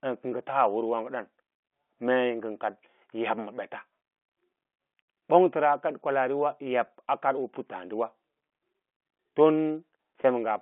nga taa war naago daan mee ngan kad yab ma bets bougatan kad kwalaari wa y yab a kadoo puttadwiwa tu sem nga